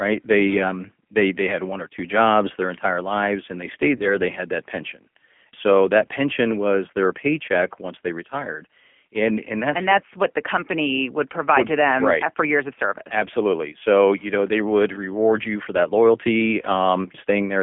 right? They mm-hmm. um, they they had one or two jobs their entire lives and they stayed they had that pension so that pension was their paycheck once they retired and and that's and that's the, what the company would provide would, to them right. for years of service absolutely so you know they would reward you for that loyalty um, staying there